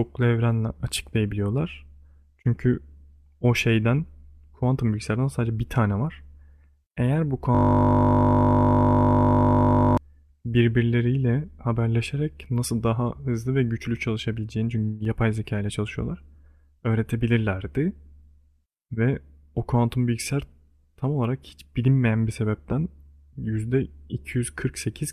çoklu evrenle açıklayabiliyorlar. Çünkü o şeyden kuantum bilgisayardan sadece bir tane var. Eğer bu kuantum birbirleriyle haberleşerek nasıl daha hızlı ve güçlü çalışabileceğini çünkü yapay zeka ile çalışıyorlar öğretebilirlerdi ve o kuantum bilgisayar tam olarak hiç bilinmeyen bir sebepten %248